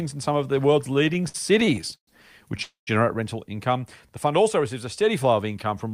in some of the world's leading cities, which generate rental income. The fund also receives a steady flow of income from